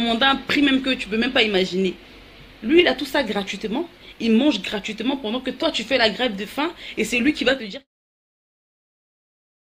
demander un prix même que tu peux même pas imaginer. Lui, il a tout ça gratuitement. Il mange gratuitement pendant que toi, tu fais la grève de faim. Et c'est lui qui va te dire que l'Europe, c'est pas bien. Ça sert à rien de